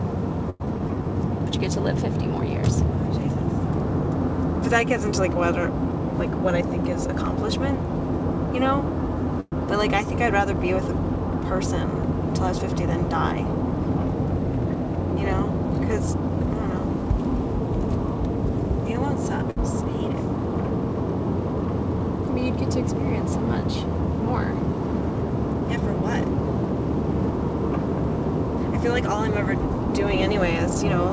alone. But you get to live 50 more years. Jesus. But that gets into like whether, like what I think is accomplishment, you know? But like I think I'd rather be with a person until I was 50 than die. I hate it. I mean, you'd get to experience so much more. Yeah, for what? I feel like all I'm ever doing anyway is, you know,